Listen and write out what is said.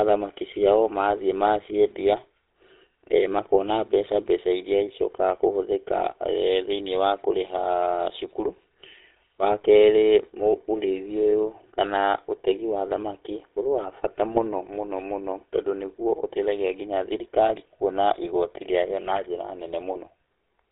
thamaki ciao, mathiĩ maciendia, makona mbeca, mbeca iria icokaga kũhũthĩka thĩiniĩ wa kũriha cukuru. Wa kerĩ, urĩithi ũyũ, kana ũtegi wa thamaki ũrĩ wa bata mũno mũno mũno, tondũ nĩguo ũteithagĩa kinya thirikari kuona igoti rĩayo na njĩra nene mũno.